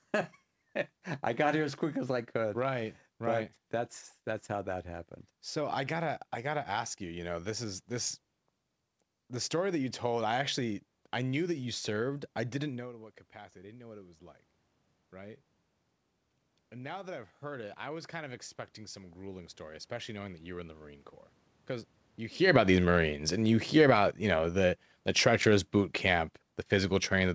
I got here as quick as I could. Right. Right. But that's that's how that happened. So I gotta I gotta ask you. You know, this is this the story that you told. I actually I knew that you served. I didn't know to what capacity. I didn't know what it was like. Right. And now that I've heard it, I was kind of expecting some grueling story, especially knowing that you were in the Marine Corps, because you hear about these Marines and you hear about you know the the treacherous boot camp, the physical training that they